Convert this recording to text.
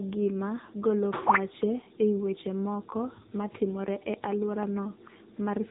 kagima golo pache e weche moko matimore e alworano mar